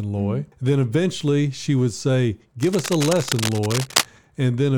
mm-hmm. Loy. Mm-hmm. Then eventually she would say, Give us a lesson, Loy. And then